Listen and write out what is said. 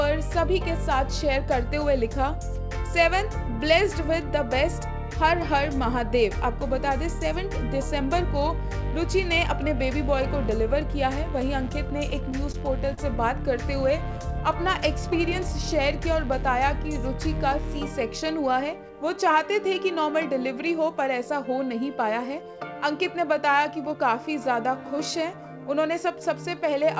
पर सभी के साथ शेयर करते हुए लिखा seven blessed with the best हर हर महादेव आपको बता दें सेवन दिसंबर को रुचि ने अपने बेबी बॉय को डिलीवर किया है वहीं अंकित ने एक न्यूज़ पोर्टल से बात करते हुए अपना एक्सपीरियंस शेयर किया और बताया कि रुचि का सी सेक्शन हुआ है वो चाहते थे कि नॉर्मल डिलीवरी हो पर ऐसा हो नहीं पाया है अंकित ने बताया कि वो काफ़ी ज़्यादा खुश है उन्होंने सब सबसे पहले